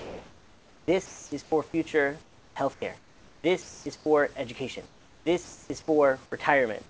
this is for future healthcare. This is for education. This is for retirement.